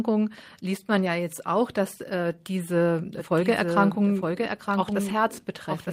liest man ja jetzt auch, dass äh, diese Folgeerkrankungen äh, auch das Herz betreffen.